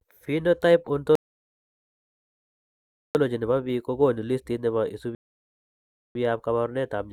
Phenotype Ontology ne po biik ko konu listiit ne isubiap kaabarunetap